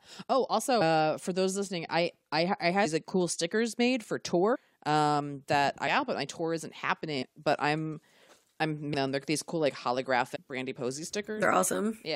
Oh, also, uh, for those listening, I, I, I had these like cool stickers made for tour um, that I out, but my tour isn't happening. But I'm I'm them. They're these cool like holographic Brandie Posey stickers. are awesome. Yeah,